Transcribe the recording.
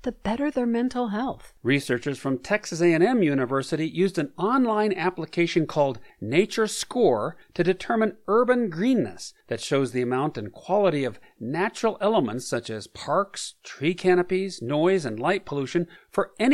the better their mental health. Researchers from Texas A&M University used an online application called Nature Score to determine urban greenness that shows the amount and quality of natural elements such as parks, tree canopies, noise, and light pollution for any